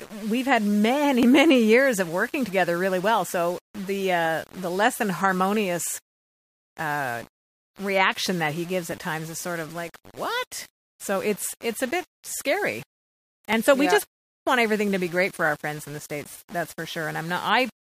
we've had many, many years of working together really well. So the uh, the less than harmonious uh, reaction that he gives at times is sort of like what? So it's it's a bit scary. And so we yeah. just want everything to be great for our friends in the states. That's for sure. And I'm not. I